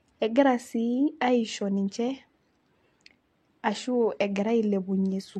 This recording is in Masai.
Egira sii aisho ninche ashu egira ailepunyie